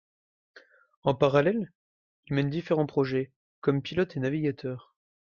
En parallèle, il mène différents projets comme pilote et navigateur.